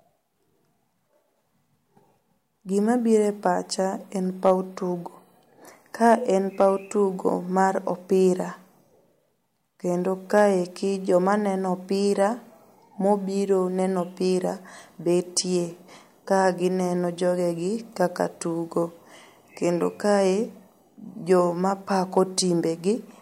Gima biro e pacha en paw tugo. Ka en paw tugo mar opira kendo kaeki jo maneno opira mobiro neno opira betie ka gineno jogegi kaka tugo. Kendo kae jo mapako timbe gi